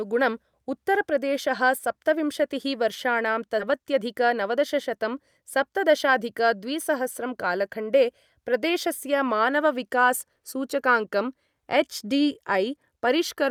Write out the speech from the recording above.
अनुगुणम्, उत्तरप्रदेशः सप्तविंशतिः वर्षाणां नवत्यधिक नवदशशतं सप्तदशाधिक द्विसहस्रं कालखण्डे, प्रदेशस्य मानव विकास सूचकाङ्कं एछ्.डी.ऐ. परिष्कर्तुं